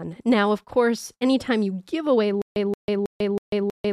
on. Now, of course, anytime you give away large